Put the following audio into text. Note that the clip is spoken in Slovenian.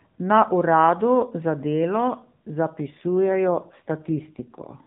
Na uradu za delo zapisujejo statistiko.